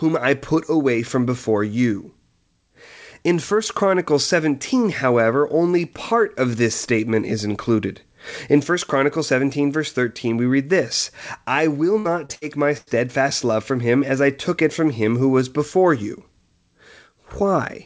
whom I put away from before you. In 1 Chronicles 17, however, only part of this statement is included. In 1 Chronicles 17, verse 13, we read this I will not take my steadfast love from him as I took it from him who was before you. Why?